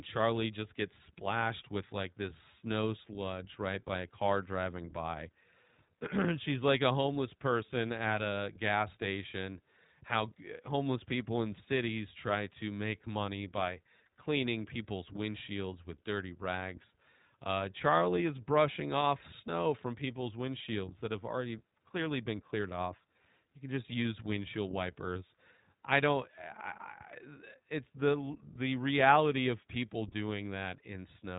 Charlie just gets splashed with like this snow sludge right by a car driving by. She's like a homeless person at a gas station. How homeless people in cities try to make money by cleaning people's windshields with dirty rags. Uh, Charlie is brushing off snow from people's windshields that have already clearly been cleared off. You can just use windshield wipers. I don't. I, it's the the reality of people doing that in snow